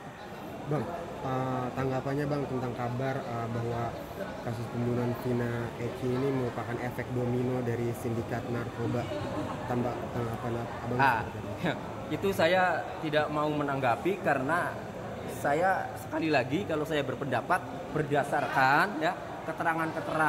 Bang, uh, tanggapannya Bang tentang kabar uh, bahwa kasus pembunuhan Vina Eki ini merupakan efek domino dari sindikat narkoba. Tambah tanggapan eh, Abang? Ah, ya. itu saya tidak mau menanggapi karena saya sekali lagi kalau saya berpendapat berdasarkan ya keterangan-keterangan